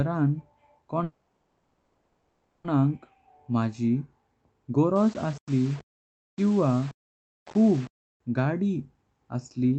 घरां कोणाक माजी गरोज। आसली किवा खूप गाडी आसली